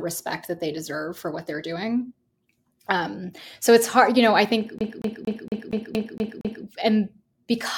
respect that they deserve for what they're doing um, so it's hard you know i think and because